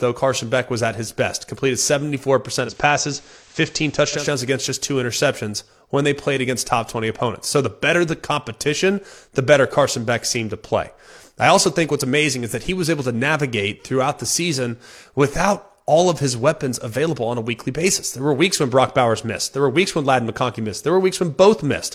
though, Carson Beck was at his best, completed 74% of his passes, 15 touchdowns against just two interceptions when they played against top 20 opponents. So the better the competition, the better Carson Beck seemed to play. I also think what's amazing is that he was able to navigate throughout the season without all of his weapons available on a weekly basis. There were weeks when Brock Bowers missed. There were weeks when Ladd McConkey missed. There were weeks when both missed.